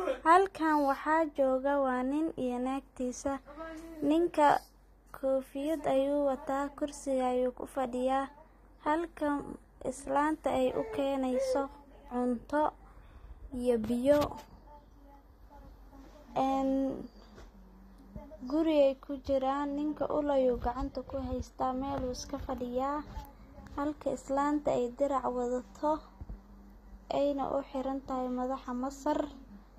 Halkan waxa jogaa wa nin iyo nagtisa .Ninkamkofyad ayu wataa halka islanta ay u keneso cunto iyo biyo guriga ay kujiran ninka uul ayu gacanta uu kuheysta wuu iska fadiya, halka islanta ay dirac wadato, ayna u xiran tahay madaxa masar